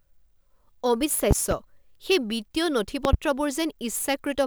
অবিশ্বাস্য! সেই বিত্তীয় নথিপত্ৰবোৰ যেন ইচ্ছাকৃতভাৱে